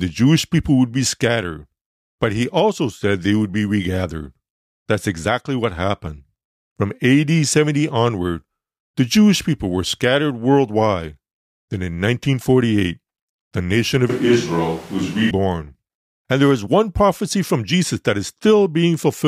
the Jewish people would be scattered, but he also said they would be regathered. That's exactly what happened. From AD 70 onward, the Jewish people were scattered worldwide. Then in 1948, the nation of Israel was reborn. And there is one prophecy from Jesus that is still being fulfilled